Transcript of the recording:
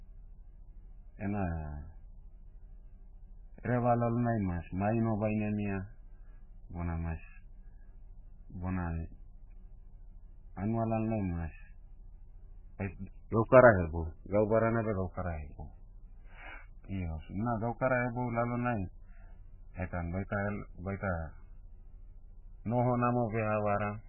ena, hereva lalonai mas maino baine mia, bona mas, bona, hanua lalonai mas, bait- gaukara hebou, gau badana beh gaukara hebou. Io so na gaukara hebou lalonai, etan baita hel- baita, noho namo behavaram.